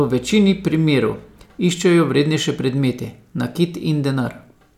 V večini primerov iščejo vrednejše predmete, nakit in denar.